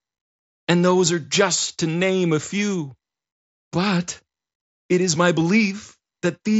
And those are just to name a few. But it is my belief that